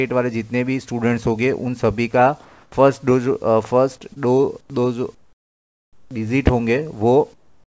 वाले जितने भी स्टूडेंट्स होंगे उन सभी का फर्स्ट डोज फर्स्ट डो दो जो डिजिट होंगे वो